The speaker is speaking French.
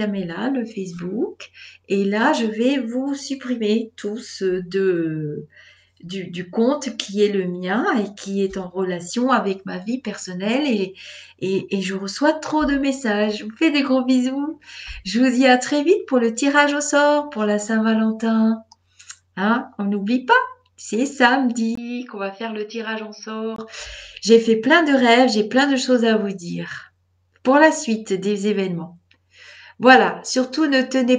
Caméla, le Facebook. Et là, je vais vous supprimer tous de, du, compte qui est le mien et qui est en relation avec ma vie personnelle. Et, et, je reçois trop de messages. Je vous fais des gros bisous. Je vous dis à très vite pour le tirage au sort, pour la Saint-Valentin. Hein, on n'oublie pas c'est samedi qu'on va faire le tirage en sort. J'ai fait plein de rêves, j'ai plein de choses à vous dire pour la suite des événements. Voilà, surtout ne tenez